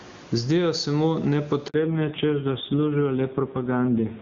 Zdijo se mu nepotrebne, češ da služijo le propagandi.